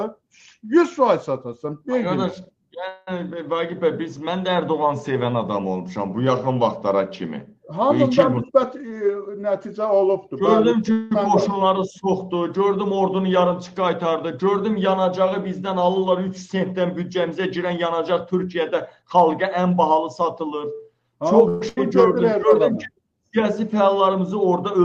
100% satasan. Qardaş, yəni Vaqif bəy, biz mən də Erdoğan sevən adam olmuşam bu yaxın vaxtlara kimi. Hamında müsbət e, nəticə olubdu. Gördüm ki, qoşunları soxdu, gördüm ordunu yarımçıq qaytardı, gördüm yanacağı bizdən alırlar 3 sentdən büdcəmizə girən yanacaq Türkiyədə xalqa ən bahalı satılır. Ha, Çox şey gördüm. Gördüm ki, siyasi fəallarımızı orada